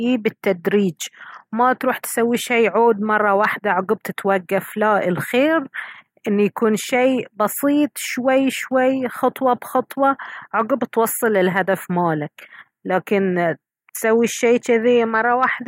يي بالتدريج ما تروح تسوي شي عود مرة واحدة عقب تتوقف لا الخير ان يكون شي بسيط شوي شوي خطوة بخطوة عقب توصل الهدف مالك لكن تسوي الشي جذي مرة واحدة